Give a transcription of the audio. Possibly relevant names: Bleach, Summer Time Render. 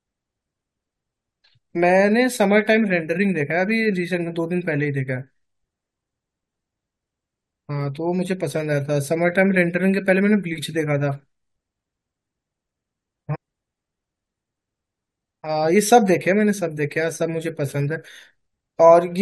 मैंने Summer Time Rendering देखा है अभी रिसेंट में दो दिन पहले ही देखा है हाँ तो वो मुझे पसंद आया था समर टाइम रेंटरिंग के पहले मैंने ब्लीच देखा था हाँ ये सब देखे मैंने सब देखे हाँ, सब मुझे पसंद है और